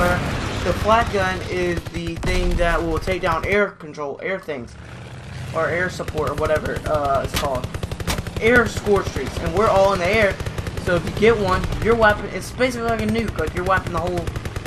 the flat gun is the thing that will take down air control, air things, or air support, or whatever uh, it's called. Air score streaks, and we're all in the air, so if you get one, your weapon, it's basically like a nuke, like you're wiping the whole